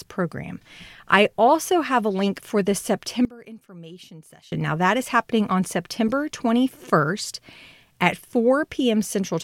program. I also have a link for the September information session. Now, that is happening on September 21st at 4 p.m. Central